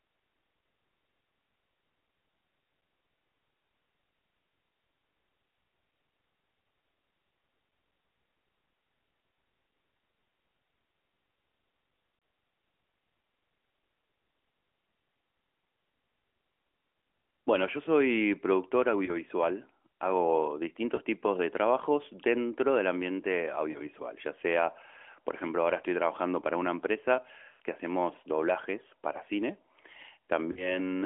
Bueno, yo soy productor audiovisual, hago distintos tipos de trabajos dentro del ambiente audiovisual, ya sea, por ejemplo, ahora estoy trabajando para una empresa que hacemos doblajes para cine. También